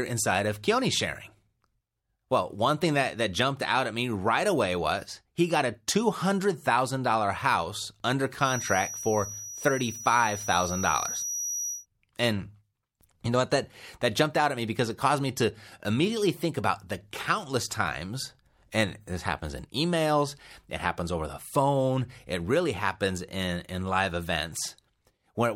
inside of Keone sharing? Well, one thing that, that jumped out at me right away was he got a $200,000 house under contract for $35,000. And you know what that that jumped out at me because it caused me to immediately think about the countless times and this happens in emails, it happens over the phone, it really happens in in live events where